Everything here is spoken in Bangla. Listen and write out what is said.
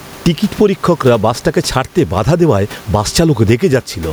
টিকিট পরীক্ষকরা বাসটাকে ছাড়তে বাধা দেওয়ায় বাস চালক রেগে যাচ্ছিল।